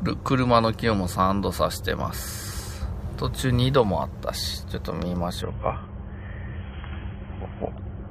車の気温も3度さしてます途中2度もあったしちょっと見ましょうかここ